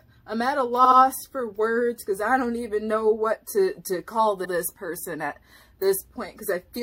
I'm at a loss for words because I don't even know what to to call this person at this point because I feel